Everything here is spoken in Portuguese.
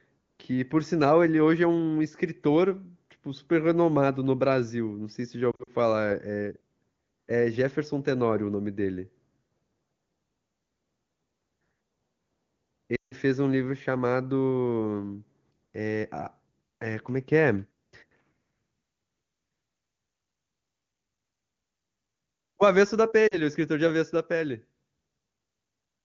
Que, por sinal, ele hoje é um escritor, tipo, super renomado no Brasil. Não sei se você já ouviu falar. É, é Jefferson Tenório o nome dele. fez um livro chamado. É, a- é, como é que é? O Avesso da Pele, ele é o escritor de Avesso da Pele.